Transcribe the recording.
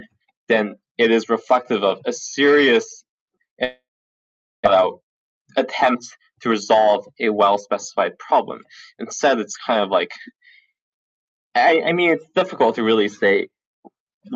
than it is reflective of a serious out attempt to resolve a well specified problem. Instead, it's kind of like I, I mean, it's difficult to really say